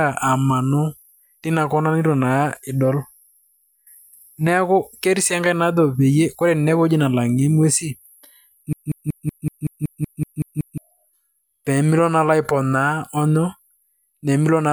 amanu tin corner nituu naa idol, neeku ketii sii enkae najo ore pee inepu ewueji nalang'ie nguesin pee milo naa aiponyaa hoonyoo, nemilo naa